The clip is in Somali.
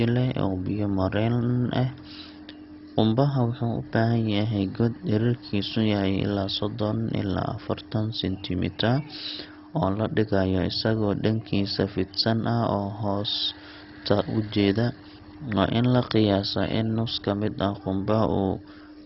leh oo biyo mareen leh. Qumbaha wuxuu u baahan yahay god dhererkiisu yahay ilaa soddon ilaa affartan centimetre, oo la dhigayo isagoo dhankiisa fidsan ah hoosta u jeeda. Waa in la qiyaasaa in nus ka mid ah qumbaha uu